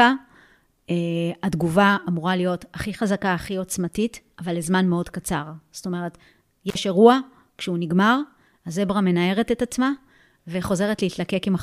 אה, התגובה אמורה להיות הכי חזקה, הכי עוצמתית, אבל לזמן מאוד קצר. זאת אומרת, יש אירוע, כשהוא נגמר, הזברה מנערת את עצמה, וחוזרת להתלקק עם